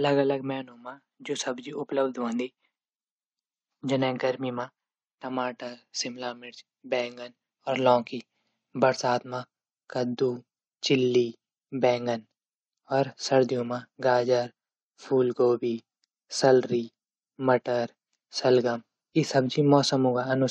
अलग अलग मैहनों मा जू सब्जी उपलब्ध होंदी। जनई गर्मी मा टमाटर सिमला मिर्च बैंगन लौकी बरसात मा कददू चिली बैगन। अर सर्दियों मा गाजर फूलगोभी, शलरी, मटर, शलजम, सब्जी मौसम